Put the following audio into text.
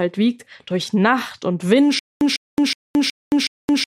halt wiegt, durch Nacht und Wind